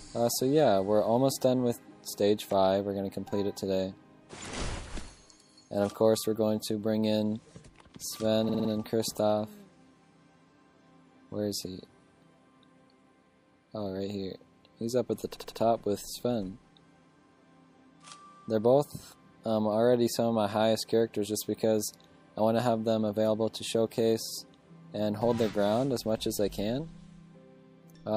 Uh, so yeah, we're almost done with stage 5. We're going to complete it today. And of course, we're going to bring in Sven and Kristoff. Where is he? Oh, right here. He's up at the top with Sven. They're both um, already some of my highest characters just because I want to have them available to showcase and hold their ground as much as I can. Uh,